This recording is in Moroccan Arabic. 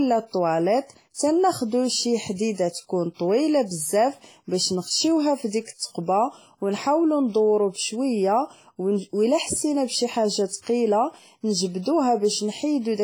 لا تواليت كناخدو شي حديدة تكون طويلة بزاف باش نخشيوها فديك التقبة و نحاول ندورو بشوية ولا حسينا بشي حاجة تقيلة نجبدوها باش نحيدو